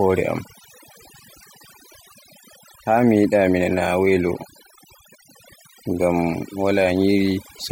hore am. Haa mi yiɗa mi nana welo, ngam wala nyiri so